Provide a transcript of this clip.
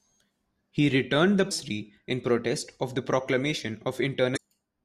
He returned the Sri in protest of the proclamation of Internal